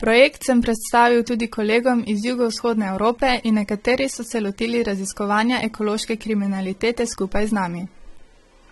Projekt sem predstavil tudi kolegom iz jugovzhodne Evrope in nekateri so se lotili raziskovanja ekološke kriminalitete skupaj z nami.